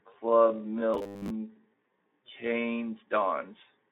club Milton Keynes Dons.